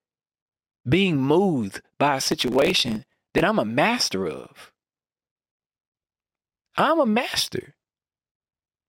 being moved by a situation that I'm a master of. I'm a master.